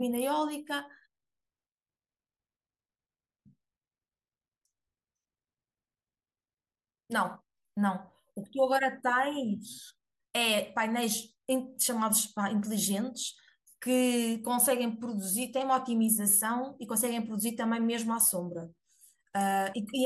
eólica. Não, não. O que tu agora tens é painéis in- chamados pá, inteligentes que conseguem produzir, têm uma otimização e conseguem produzir também mesmo à sombra. Ah, e,